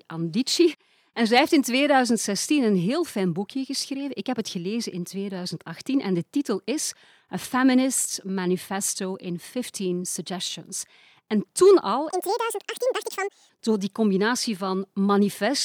Adichie. En zij heeft in 2016 een heel fijn boekje geschreven. Ik heb het gelezen in 2018 en de titel is A Feminist Manifesto in 15 Suggestions. En toen al, in 2018, dacht ik van, door die combinatie van manifest